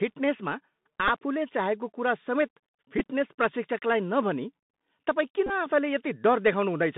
फिटनेसमा आफूले चाहेको कुरा समेत फिटनेस प्रशिक्षकलाई नभनी तपाईँ किन आफैलाई यति डर देखाउनुहुँदैछ,